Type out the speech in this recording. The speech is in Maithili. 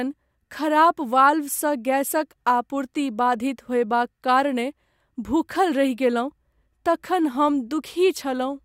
खराप वाल्वसँ गैसक आपूर्ति बाधित होयबाक कारणेँ भूखल रहि गेलहुँ तखन हम दुखी छलहुँ।